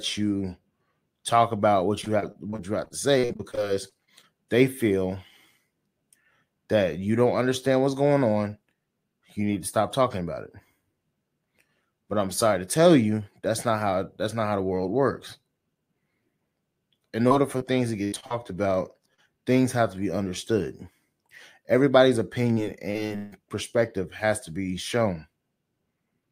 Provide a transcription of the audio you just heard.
you talk about what you have what you have to say because they feel that you don't understand what's going on, you need to stop talking about it. But I'm sorry to tell you, that's not how that's not how the world works. In order for things to get talked about, things have to be understood. Everybody's opinion and perspective has to be shown.